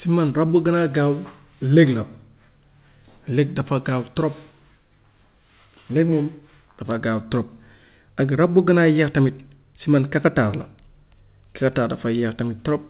Si man rab bu gën a gaaw. lëg la lëg dafa gaaw trop lëg moom dafa gaaw trop ak rab bu gën a yéex tamit si man kakataar la kakataar dafa yéex tamit trop